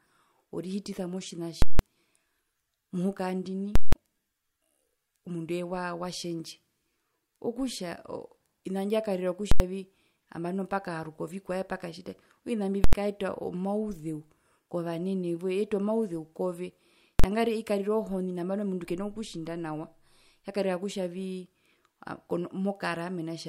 orihitisa motjina tji muhukaa ndini omundu ee watjendje okutja oo onandjo ya karira kutjavii nambano pakaaruka ovikwae pakatjitavi okutja ovina mbio vikaeta omauzeu kovanene voye viyeta omauzeu kove nangarire ikarira ohoni nambano nambano mundu kena kukutjinda nawa yakarira kutjavii kono mokara mea